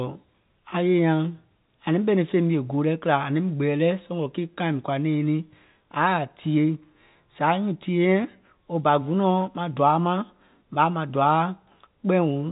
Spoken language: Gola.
ȧŋ yè nyaŋ àŋ naim ɓɛ̀nɛ̀ŋ fè mìè go lɛ̀ kìlȧ ȧn naim gbɛ̀ɛ̀ lɛ sɔ̀ngɔ̀ keì kaaìŋ mìŋ kɔ̀ȧ nɛ̀ɛ̀ŋ nyiŋ niìŋ ȧŋ yaȧ ȧŋ tìyèe, zȧ anyùùŋ tìyèe nyɛɛ̀ŋ wo bȧ guùnɔ̀ɔŋ maŋ doauŋ mȧŋ mȧŋ yaȧ maŋ doa kpɛ̀ɛ̀ùŋ